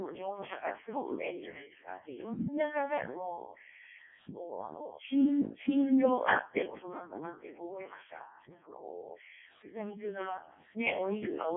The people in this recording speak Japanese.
の日本の社会ってすごく便利じゃないですか。やっぱいろんな方のもうあの、勤、勤労あってこそなんだなってやっぱ思いました。なんかこう、豚肉が、ね、お肉が美